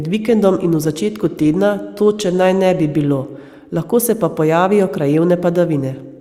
vikendom in v začetku tedna, toče naj ne bi bilo, lahko se pa pojavijo krajevne padavine.